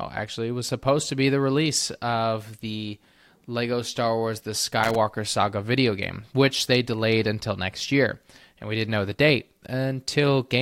actually, it was supposed to be the release of the Lego Star Wars The Skywalker Saga video game, which they delayed until next year. And we didn't know the date until